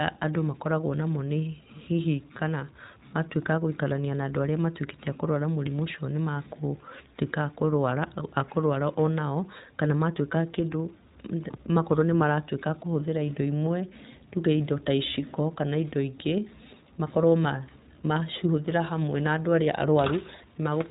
andũ makoragwo namo nĩ hihi kana matuĩka a gũikarania na andũ arĩa matuĩkĩte a kũrwara mũrimũ ũcio nĩ magũtuĩka a kũrwara ona o. Kana matuĩka kĩndũ makorwo nĩ maratuĩka a kũhũthĩra indo imwe, tuge indo ta iciko kana indo ingĩ, makorwo macihũthĩra hamwe na andũ arĩa arũaru nĩ magũkorwo